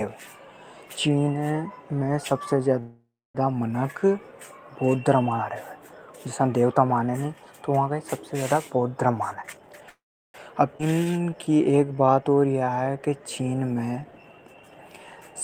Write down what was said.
चीन में सबसे ज्यादा मनख बौद्ध धर्म हाला रेवे। जसा देवता माने नी तो वा कई के बौद्ध धर्म ज्यादा माने। चीन की एक बात ओर या है कि वा